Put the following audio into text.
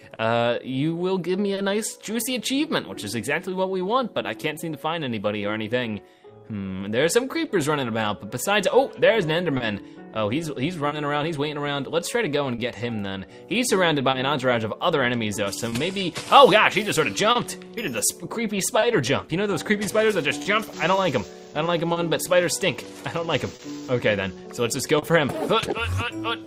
uh, you will give me a nice juicy achievement, which is exactly what we want, but I can't seem to find anybody or anything. Hmm, there's some creepers running about, but besides, oh, there's an Enderman. Oh, he's he's running around, he's waiting around. Let's try to go and get him then. He's surrounded by an entourage of other enemies though, so maybe, oh gosh, he just sort of jumped. He did the sp creepy spider jump. You know those creepy spiders that just jump? I don't like them. I don't like them one, but spiders stink. I don't like them. Okay then, so let's just go for him.